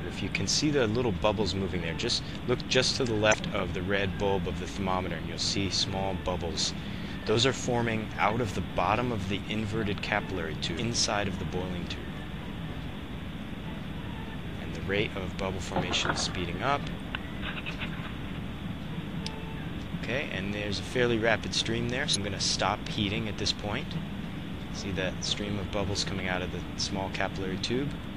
If you can see the little bubbles moving there, just look just to the left of the red bulb of the thermometer and you'll see small bubbles. Those are forming out of the bottom of the inverted capillary tube inside of the boiling tube. And the rate of bubble formation is speeding up. Okay, and there's a fairly rapid stream there, I'm going to stop heating at this point see that stream of bubbles coming out of the small capillary tube.